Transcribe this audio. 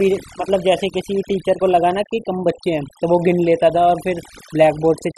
period मतलब जैसे किसी टीचर को लगा ना कि कम बच्चे हैं तो वो गिन लेता था और फिर ब्लैक बोर्ड से